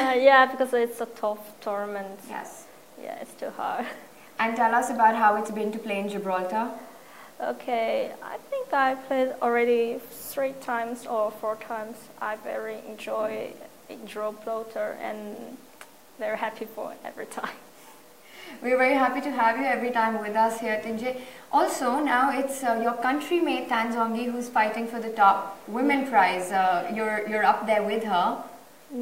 yeah, because it's a tough tournament. Yes. Yeah, it's too hard. And tell us about how it's been to play in Gibraltar. Okay, I think I played already three times or four times. I very enjoy draw plotter and very happy for every time. We're very happy to have you every time with us here at Tingjie. Also, now it's uh, your countrymate Tan Zhongyi who's fighting for the top women prize. Uh, you're, you're up there with her.